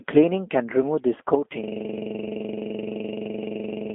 cleaning can remove this coating, piece.